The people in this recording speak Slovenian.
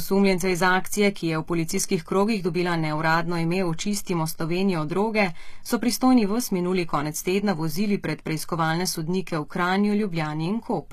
Osumljence iz akcije, ki je v policijskih krogih dobila neuradno ime Očistimo Slovenijo droge, so pristojni ves minuli konec tedna vozili pred preiskovalne sodnike v Kranju, Ljubljani in Kopru.